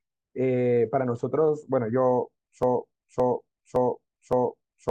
Eh, para nosotros, bueno, yo soy